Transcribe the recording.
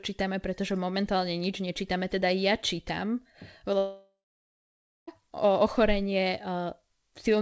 čítame, pretože momentálne nič nečítame, teda ja čítam. Volá o ochorenie uh, silných